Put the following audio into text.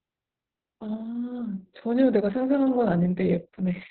아, 전혀 내가 상상한 건 아닌데 예쁘네.